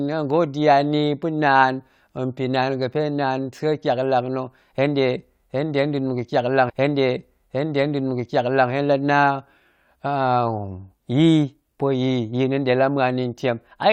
godiya nni yi pa̱ naan nɗa̱a̱n pinaan ga̱pe naan sa̱e tyaklang na̱ hen nɗe nɗa̱a̱n ma̱ga̱ tyak lang yii pue nɗe la muan yi ntiem a